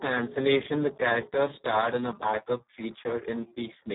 cancellation, the characters starred in a backup feature in "Peacemaker".